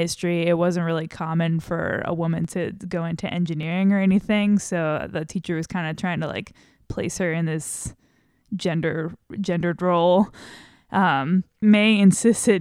history, it wasn't really common for a woman to go into engineering or anything. So the teacher was kind of trying to like place her in this gender gendered role. Um, Mae insisted,